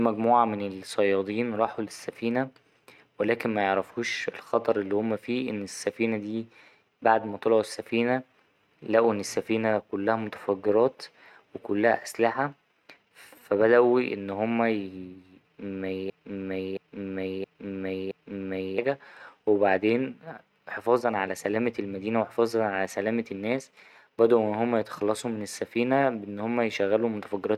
مجموعة من الصيادين راحوا للسفينة ولكن ميعرفوش الخطر اللي هما فيه إن السفينة دي بعد ما طلعوا السفينة لقوا إن السفينة كلها متفجرات وكلها أسلحة فا بدأوا إن هما حاجة وبعدين حفاظا على سلامة المدينة وحفاظا على سلامة الناس بدأوا إن هما يتخلصوا من السفينة بإن هما يشغلوا المتفجرات